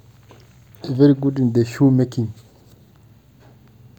Neitobirr naleng ina siaai oo nkamuka.